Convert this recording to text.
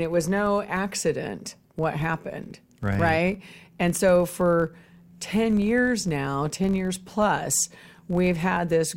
it was no accident what happened. Right. Right. And so for ten years now, ten years plus, we've had this